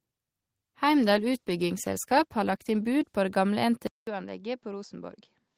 Heimdal utbyggingsselskap har lagt inn bud på det gamle NTNU-anlegget på Rosenborg.